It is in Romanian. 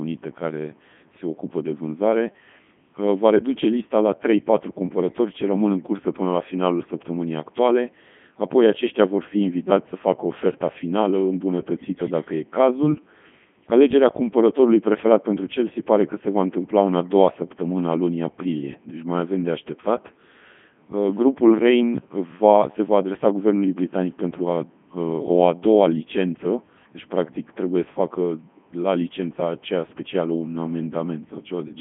Unite care se ocupă de vânzare, va reduce lista la 3-4 cumpărători ce rămân în cursă până la finalul săptămânii actuale. Apoi aceștia vor fi invitați să facă oferta finală, îmbunătățită dacă e cazul. Alegerea cumpărătorului preferat pentru Chelsea pare că se va întâmpla în a doua săptămână a lunii aprilie, deci mai avem de așteptat. Uh, grupul Rain va, se va adresa guvernului britanic pentru a, uh, o a doua licență, deci practic trebuie să facă la licența aceea specială un amendament sau ceva de